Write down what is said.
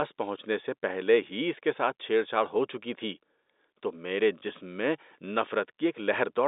پہنچنے سے پہلے ہی اس کے ساتھ چھیڑ چھاڑ ہو چکی تھی تو میرے جسم میں نفرت کی ایک لہر دوڑ